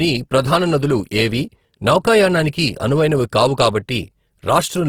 ప్రధాన నదులు ఏవీ నౌకాయానానికి అనువైనవి కావు కాబట్టి రాష్ట్రంలో